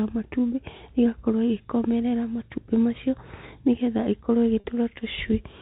matumbi, ĩgakorwo ĩgĩkomerera matumbĩ macio, nĩgetha ĩkorwo ĩgĩtũra tũcui